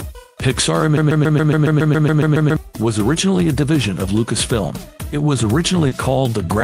Pixar Image was originally a division of Lucasfilm. It was originally called the